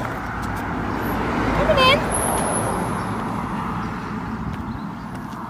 Coming in.